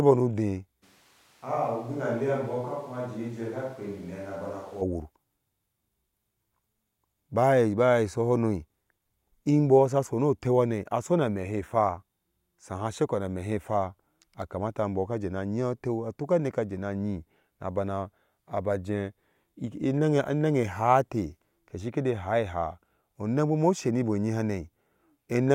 sebɔɔ nu deh aa ubina lea mbɔɔ ka ko aje ejɛ ka kpeni ne nabana ko awur bai bai ubaya esohono imbɔɔ saso no ɔteuna hane aso na ame se pha saha aseko na ame se pha askmata mbɔɔ ka jena nyi oteu atu ka aneke je na nyi nabana ajɛɛenang enang eihara te haiha onangbom ɔsenibe eŋye hane enang